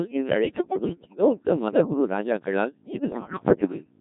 என்று அழைக்கப்படும் பௌத்த மதகுரு இராஜாக்களால் இது ஆளப்பட்டது.